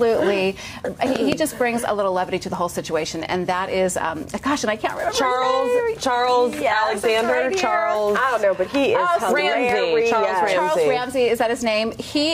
he, just brings a little levity to the whole situation, and that is, um, gosh, and I can't remember Charles, Charles yes, Alexander, right Charles. I don't know, but he is oh, Ramsey. Charles Ramsey. Charles Ramsey is that his name? He